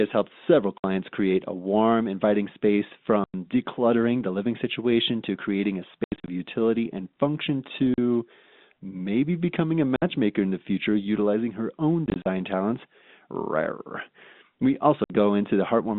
has helped several clients create a warm, inviting space from decluttering the living situation to creating a space of utility and function to maybe becoming a matchmaker in the future utilizing her own design talents. Rare. We also go into the heartwarming